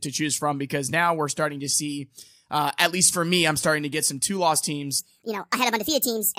to choose from because now we're starting to see uh, at least for me i'm starting to get some two loss teams you know ahead of undefeated teams